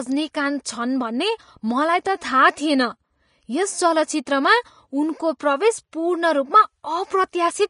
रजनीकान्त छन् भन्ने मलाई त थाहा थिएन। यस चलचित्रमा उनको प्रवेश पूर्ण रूपमा अप्रत्याशित